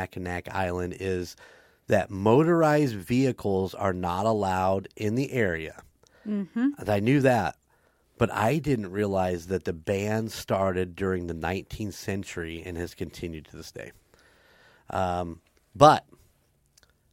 Mackinac Island is that motorized vehicles are not allowed in the area. Mm-hmm. And I knew that, but I didn't realize that the ban started during the 19th century and has continued to this day. Um, but